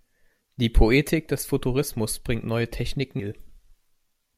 Die Poetik des Futurismus bringt neue Techniken Spiel.